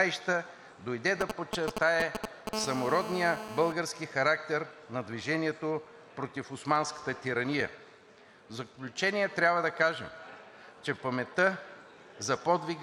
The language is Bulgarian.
краища, дойде да подчертае самородния български характер на движението против османската тирания. В заключение трябва да кажем, че паметта за подвига